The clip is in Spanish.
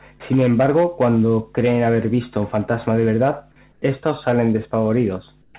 Sin embargo cuando creen haber visto un fantasma de verdad, estos salen despavoridos.